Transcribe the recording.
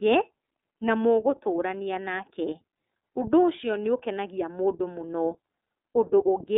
na mũgũtũrania nake. Ũndũ ũcio nĩ ũkenagia mũndũ mũno. Ũndũ ũngĩ